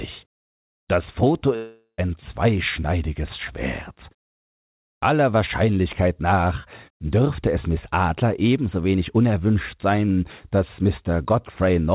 Das Foto ein zweischneidiges Schwert. Aller Wahrscheinlichkeit nach dürfte es Miss Adler ebenso wenig unerwünscht sein, dass Mr. Godfrey